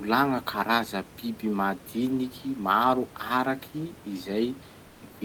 Mivolagna karaza biby madiniky maro araky izay